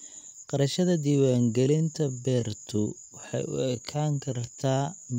Kharashyada diiwaangelinta beertu waxay u ekaan kartaa